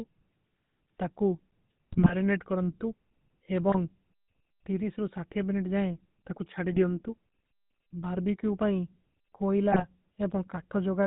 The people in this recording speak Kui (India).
ତାକୋ ମେରେନେଟ କରନତୁ। ଏବଂଗ ତୀରିଶରୁ ସାଥ୍ଯା ବିନେଟ ଜାଏ ତାକୋ ଛାଡେ ଦିଯନତୁ ବାର୍ବିକ୍ଯୂ ପାଈ। କୋଈଲା ଏବଂଗ କାଥା ଜୋଗଡା